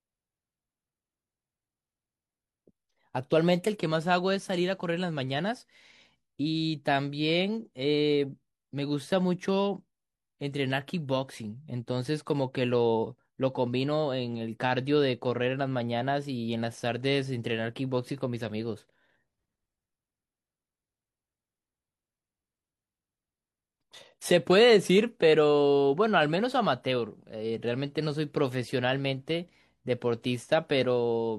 Actualmente el que más hago es salir a correr en las mañanas y también eh, me gusta mucho entrenar kickboxing. Entonces como que lo, lo combino en el cardio de correr en las mañanas y en las tardes entrenar kickboxing con mis amigos. Se puede decir, pero bueno, al menos amateur. Eh, realmente no soy profesionalmente deportista, pero